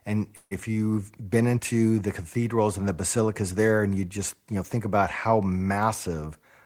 and, if you've been into the cathedrals and the basilicas there and you just, you know, think about how massive